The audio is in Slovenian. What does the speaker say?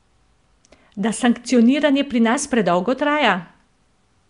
Da sankcioniranje pri nas predolgo traja?